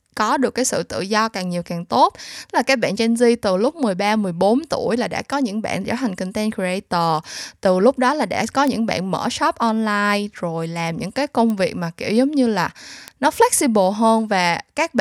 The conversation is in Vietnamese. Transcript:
có được cái sự tự do càng nhiều càng tốt là các bạn Gen Z từ lúc 13 14 tuổi là đã có những bạn trở thành content creator từ lúc đó là đã có những bạn mở shop online rồi làm những cái công việc mà kiểu giống như là nó flexible hơn và các